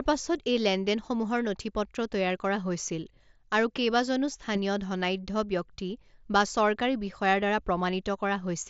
পাছত এই লেনদেনসমূহৰ নথিপত্ৰ তৈয়াৰ কৰা হৈছিল আৰু কেইবাজনো স্থানীয় ধনাঢ্য ব্যক্তি বা চৰকাৰী বিষয়াৰ দ্বাৰা প্ৰমাণিত কৰা হৈছিল।